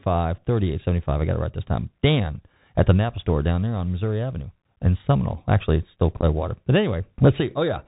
3875. I got it right this time. Dan at the Napa store down there on Missouri Avenue and Seminole. Actually, it's still Clearwater. But anyway, let's see. Oh, yeah.